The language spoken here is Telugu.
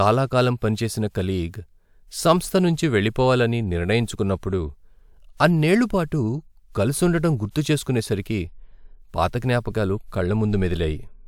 చాలాకాలం పనిచేసిన కలీగ్ సంస్థ నుంచి వెళ్ళిపోవాలని నిర్ణయించుకున్నప్పుడు అన్నేళ్ళ పాటు కలుసుండటం గుర్తుచేసుకునేసరికి పాత జ్ఞాపకాలు కళ్ళ ముందు మెదిలాయి.